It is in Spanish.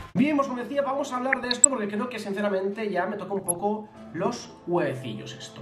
Bien, pues como decía, vamos a hablar de esto porque creo que sinceramente ya me toca un poco los huevecillos esto,